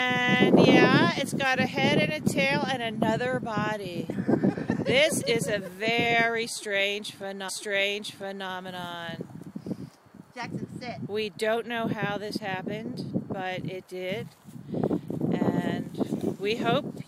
And yeah, it's got a head and a tail and another body. This is a very strange phenomenon. Jackson, sit. We don't know how this happened, but it did. And we hope